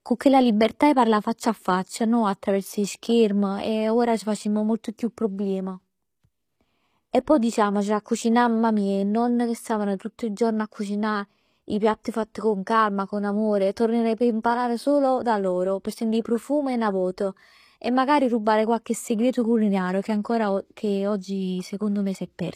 Cu chella libertà 'e parlà faccia a faccia, no attraverso 'e scherm. E ora c' facimm molti chiù problem. E pò diciamocelo, a cucinà 'e mamm, 'e nonne che stavano tutt il giorno a cucinà, 'e piatti fatti con calma, con amore, tornerei per imparare solo da loro. P' sentì 'e profum 'e 'na vot. E magari rubare qualche segreto culinario che oggi secondo me si è